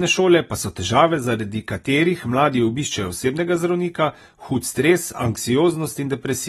šole pa so težave, zaradi katerih mladi obiščejo osebnega zdravnika, hud stres, anksioznost in depresija.